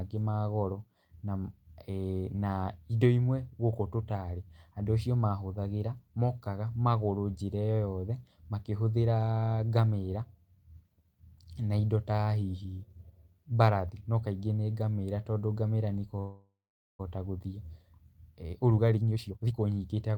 mangĩ ma goro. Na indo imwe gũkũ tũtaarĩ andũ acio mahũthagĩra, mokaga magũrũ njĩra ĩyo yothe makĩhũthĩra ngamĩra na indo ta hihi mbarathi. No kaingĩ nĩ ngamĩra tondú ngamĩra nĩ ĩkũhota gũthiĩ ũrugarĩ-inĩ ũcio thikũ nyingĩ